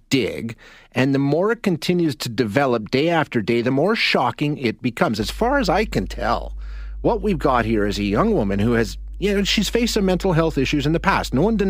dig and the more it continues to develop day after day, the more shocking it becomes. As far as I can tell, what we've got here is a young woman who has you know, she's faced some mental health issues in the past. No one